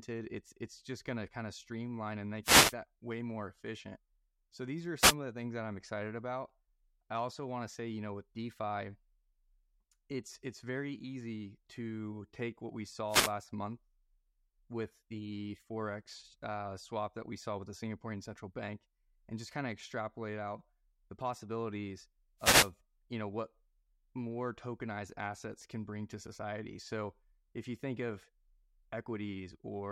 minted, it's it's just going to kind of streamline and make, make that way more efficient. So these are some of the things that I'm excited about. I also want to say, you know, with DeFi, it's it's very easy to take what we saw last month with the forex uh, swap that we saw with the Singaporean central bank, and just kind of extrapolate out the possibilities of you know what more tokenized assets can bring to society. So if you think of equities or